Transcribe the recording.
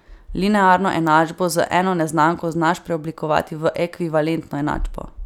Linearno enačbo z eno neznanko znaš preoblikovati v ekvivalentno enačbo.